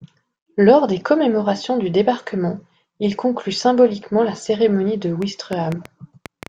Lors des commémorations du du débarquement, ils concluent symboliquement la cérémonie de Ouistreham.